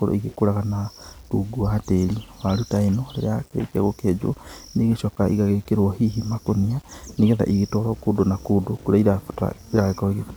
ĩgĩkũraga na, rungu wa tĩri. Waru ta ĩno, rĩrĩa yakĩrĩkia gũkĩenjwo, nĩigĩcokaga igagĩkĩrwo hihi makũnia, nĩgetha igĩtwarwo kũndũ na kũndũ kũrĩa irabatara, iragĩkorwo